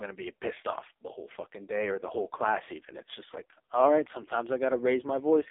gonna be pissed off the whole fucking day or the whole class. Even it's just like, all right, sometimes I gotta raise my voice